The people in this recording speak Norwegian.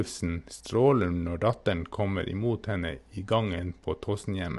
Olufsen stråler når datteren kommer imot henne i gangen på Tåsenhjemmet.